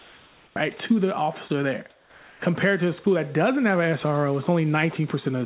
right? To the officer there. Compared to a school that doesn't have an SRO, it's only 19% of the